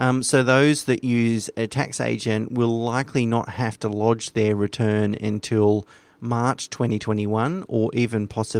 um, so those that use a tax agent will likely not have to lodge their return until March 2021 or even